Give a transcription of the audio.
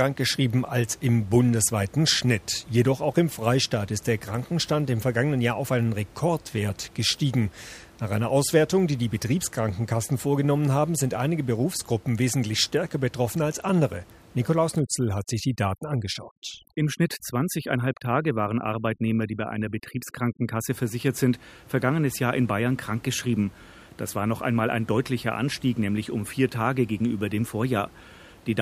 krankgeschrieben als im bundesweiten Schnitt. Jedoch auch im Freistaat ist der Krankenstand im vergangenen Jahr auf einen Rekordwert gestiegen. Nach einer Auswertung, die die Betriebskrankenkassen vorgenommen haben, sind einige Berufsgruppen wesentlich stärker betroffen als andere. Nikolaus Nützel hat sich die Daten angeschaut. Im Schnitt 20,5 Tage waren Arbeitnehmer, die bei einer Betriebskrankenkasse versichert sind, vergangenes Jahr in Bayern krankgeschrieben. Das war noch einmal ein deutlicher Anstieg, nämlich um vier Tage gegenüber dem Vorjahr. Die